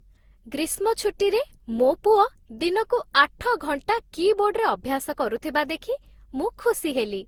ଗ୍ରୀଷ୍ମ ଛୁଟିରେ, ମୋ ପୁଅ ଦିନକୁ ଆଠ ଘଣ୍ଟା କୀବୋର୍ଡରେ ଅଭ୍ୟାସ କରୁଥିବା ଦେଖି ମୁଁ ଖୁସି ହେଲି।